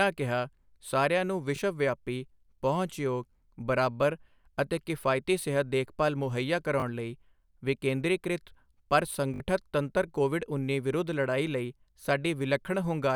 ਕਿਹਾ, ਸਾਰਿਆਂ ਨੂੰ ਵਿਸ਼ਵਵਿਆਪੀ, ਪਹੁੰਚਯੋਗ, ਬਰਾਬਰ ਅਤੇ ਕਿਫਾਇਤੀ ਸਿਹਤ ਦੇਖਭਾਲ ਮੁਹੱਈਆ ਕਰਾਉਣ ਲਈ ਵਿਕੇਂਦਰੀਕ੍ਰਿਤ ਪਰ ਸੰਗਠਤ ਤੰਤਰ ਕੋਵਿਡ ਉੱਨੀ ਵਿਰੁੱਧ ਲੜਾਈ ਲਈ ਸਾਡੀ ਵਿਲੱਖਣ ਹੁੰਗਾਰਾ